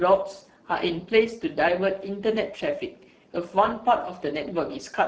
routes are in place to divert Internet traffic if one part of the network is cut